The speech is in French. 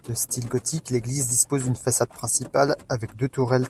De style gothique, l'église dispose d'une façade principale avec deux tourelles